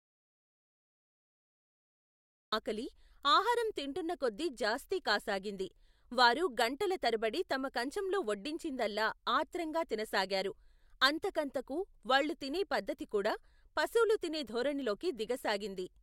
ఆకలి, ఆహారం తింటున్నకొద్దీ జాస్తీ కాసాగింది. వారు గంటల తరబడి తమ కంచంలో వడ్డించిదల్లా ఆత్రంగా తినసాగారు. అంత కంతకూ వాళ్లు తినే పద్దతికూడా పశువులు తినే ధోరణిలోకి దిగ సాగింది.